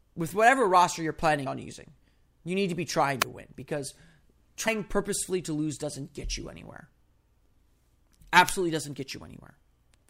with whatever roster you're planning on using, you need to be trying to win because trying purposefully to lose doesn't get you anywhere. Absolutely doesn't get you anywhere.